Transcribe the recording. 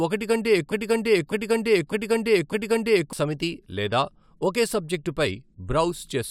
ఒకటి కంటే ఎక్కువ సమితి లేదా ఒకే సబ్జెక్టుపై బ్రౌజ్